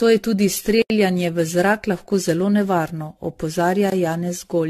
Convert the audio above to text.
je tudi streljanje v zrak lahko zelo nevarno, opozarja Janez